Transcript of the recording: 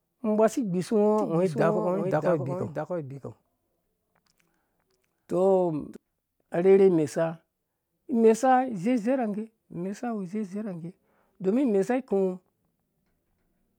Ngɔ ba si gbishu ngo ngo dak nibika ngo tɔ arherhe imesa imesa azezerha ngge imesaawu zezerhangge domin imesa ku.